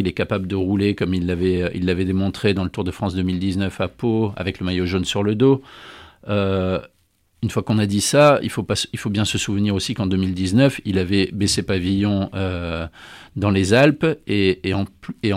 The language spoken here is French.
Il est capable de rouler comme il l'avait, il l'avait démontré dans le Tour de France 2019 à Pau avec le maillot jaune sur le dos. Euh, une fois qu'on a dit ça, il faut, bien se souvenir aussi qu'en 2019, il avait baissé pavillon dans les Alpes et,